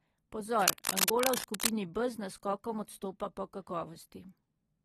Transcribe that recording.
Pozor, Angola v skupini B z naskokom odstopa po kakovosti.